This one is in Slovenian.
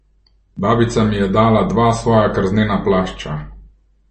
Babica mi je dala dva svoja krznena plašča!